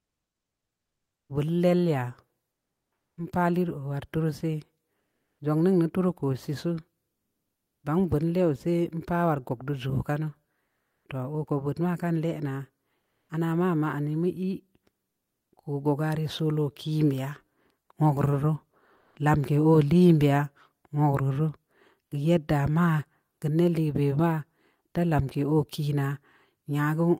Wul lol ləya mpa'a liru uwal turu sii njun ngēn ngēn turu ko sii sue gban bullə ɔ su sii pa'a war gug du ndzo kana'a loh ɔgo būt nuwa kan lə na'o' ana ma ma'ani ii ko gugare solokimii ya'a wu gororow lamki ɔdəm biya'a wu rorūu yadda ma kən na lii ba ma ta lamki ɔ kina'a nya gue